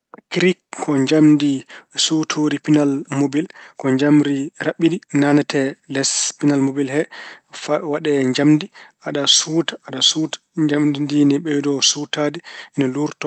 Kirik ko njamndi cutoori pinal mobel. Ko njamndi raɓɓindi naatna e les pinal mobel he. Fa- waɗe njamndi, aɗa suuta, aɗa suuta, njamndi ndi ne ɓeydo suutaade, ne luurto,